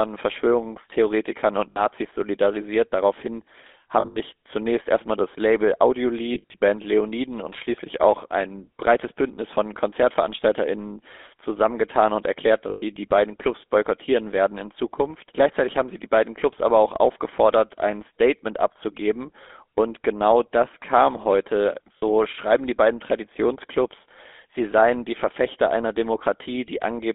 Verschwörungstheoretikern und Nazis solidarisiert. Daraufhin haben sich zunächst erstmal das Label Audiolied, die Band Leoniden und schließlich auch ein breites Bündnis von KonzertveranstalterInnen zusammengetan und erklärt, dass beiden Clubs boykottieren werden in Zukunft. Gleichzeitig haben sie die beiden Clubs aber auch aufgefordert, ein Statement abzugeben und genau das kam heute. So schreiben die beiden Traditionsclubs, sie seien die Verfechter einer Demokratie, die angeblich